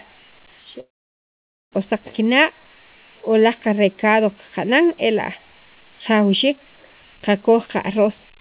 o saq kinaq' o laj qa recado qaqana'n ela' rajawxiik qakoj qa arroz